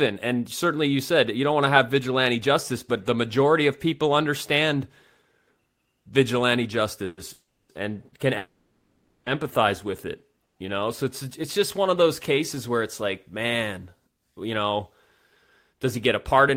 in. And certainly you said you don't want to have vigilante justice, but the majority of people understand vigilante justice and can empathize with it, you know. So it's it's just one of those cases where it's like, man, you know, does he get a pardon